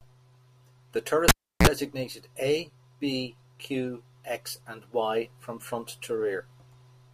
The turrets designated 'A', 'B', 'Q', 'X' and 'Y', from front to rear.